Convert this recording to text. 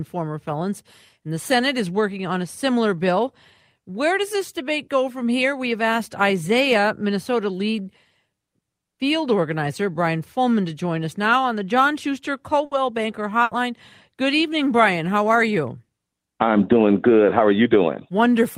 former felons, and the Senate is working on a similar bill. Where does this debate go from here? We have asked Isaiah, Minnesota lead field organizer, Brian Fullman, to join us now on the John Schuster Coldwell Banker Hotline. Good evening, Brian. How are you? I'm doing good. How are you doing? Wonderful.